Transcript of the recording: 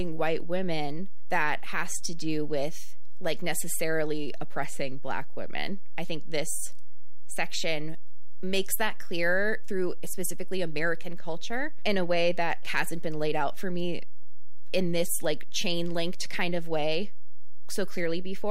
white women that has to do with like necessarily oppressing black women. I think this section makes that clear through specifically American culture in a way that hasn't been laid out for me in this like chain linked kind of way so clearly before.